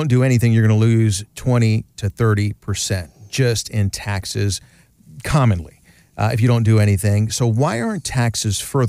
don't do anything, you're going to lose 20 to 30% just in taxes commonly uh, if you don't do anything. So, why aren't taxes further